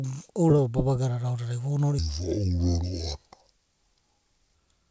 ouraro ouradoda. baba gada vo’onoriu va’ouraro a’anana